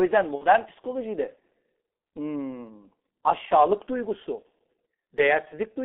yüzden modern psikolojide hmm, aşağılık duygusu, değersizlik